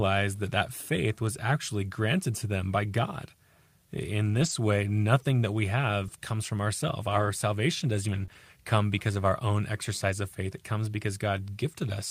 realize that that faith was actually granted to them by God. In this way, nothing that we have comes from ourselves. Our salvation doesn't even come because of our own exercise of faith, it comes because God gifted us